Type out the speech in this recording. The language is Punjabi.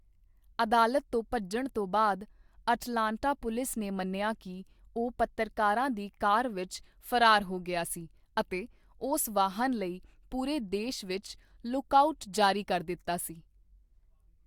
ਅਦਾਲਤ ਤੋਂ ਭੱਜਣ ਤੋਂ ਬਾਅਦ ਅਟਲਾਂਟਾ ਪੁਲਿਸ ਨੇ ਮੰਨਿਆ ਕਿ ਉਹ ਪੱਤਰਕਾਰਾਂ ਦੀ ਕਾਰ ਵਿੱਚ ਫਰਾਰ ਹੋ ਗਿਆ ਸੀ ਅਤੇ ਉਸ ਵਾਹਨ ਲਈ ਪੂਰੇ ਦੇਸ਼ ਵਿੱਚ 'ਲੁੱਕ ਆਊਟ' ਜਾਰੀ ਕਰ ਦਿੱਤਾ ਸੀ।